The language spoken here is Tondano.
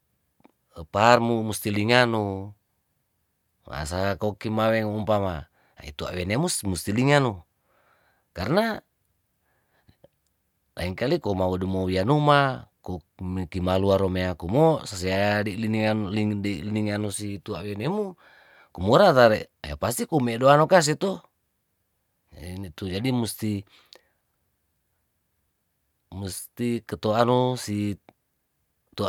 Eparnu musti linganu, ngasa kokimareng umpama itua wenemus musti linganu karna lengakali komawu dumo wianuma ko mikimalua romea kumo sosea di liniang ling di' liniangus tuawenemu kumora tare' ya pasti kume daro kase to. enetu jadi musti musti ketuaru si